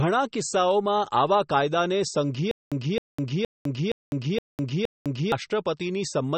ઘણા કિસ્સાઓમાં, આવા કાયદાને સંઘીય રાષ્ટ્રપતિની